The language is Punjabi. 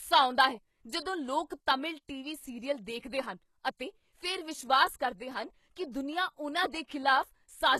ਗੁੱਸਾ ਆਉਂਦਾ ਹੈ ਜਦੋਂ ਲੋਕ ਤਾਮਿਲ ਟੀਵੀ ਸੀਰੀਅਲ ਦੇਖਦੇ ਹਨ ਅਤੇ ਫਿਰ ਵਿਸ਼ਵਾਸ ਕਰਦੇ ਹਨ ਕੀ ਦੁਨੀਆ ਉਨ੍ਹਾਂ ਦੇ ਖਿਲਾਫ਼ ਸਾਜ਼ਿਸ਼